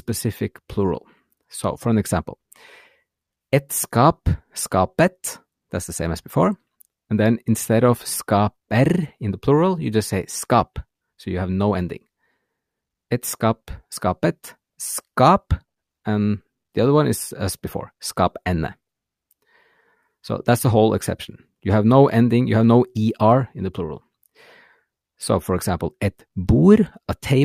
unspecific plural. So, for an example, et skap, skapet, that's the same as before. And then instead of skaper in the plural, you just say skap. So you have no ending. Et skap, skapet, skap. And the other one is as before, skap enne. So that's the whole exception. You have no ending, you have no er in the plural. So for example, et bord, a table,